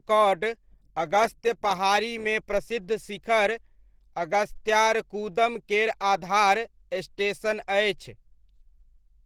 अगस्त्य पहाड़ीमे प्रसिद्ध शिखर, अगस्त्यारकूदम केर आधार स्टेशन अछि।